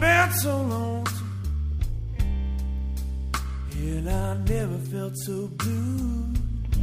been so lonesome, and I never felt so blue.